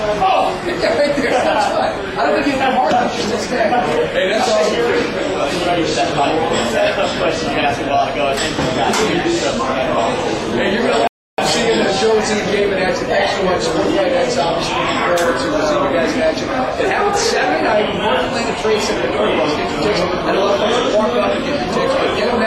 right there. That's I don't think he's that hard you this guy. Hey, that's all you're That you a while ago. seeing the shows in the game and action. Thanks so much. obviously. forward to seeing you guys in And now at 7, I normally the I to walk up and get the ticket